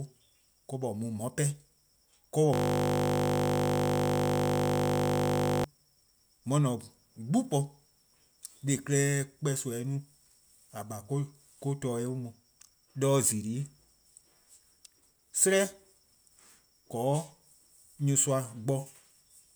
'de :on mu 'de :on 'ye 'pehn, 'de :on :on 'ye :an-a' 'gbu po. Deh+-a klehkpeh nimi-a no-a :a :baa 'o :or 'torne' eh on 'de :zulu:+. 'Sleh :korn 'de nyorsoa bo,